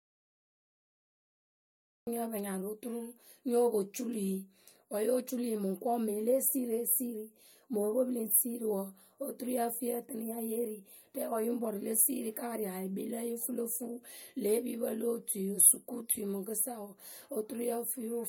yǝ nyǝ pǝ nyarʊ oturu nyo po cului. Wǝ́ yo cului mǝŋkɔɔwe mǝŋ e lée siiri e siiri ma o pwe pǝ lǝŋ siiri wɔ oturu yǝ fɨ yǝ tɨnɨ ya yée ri; Rɛwǝ yǝ ŋ pɔrʊ le siiri kǝ́ ariayǝ yǝ kpii lǝ yǝ ŋ fɨ lo lě epipǝ lo tui sukutui mǝŋkǝsa wǝǝ oturu yǝ fɨ yo